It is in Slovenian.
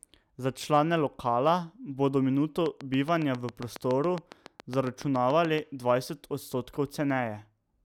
Za člane lokala bodo minuto bivanja v prostoru zaračunavali dvajset odstotkov ceneje.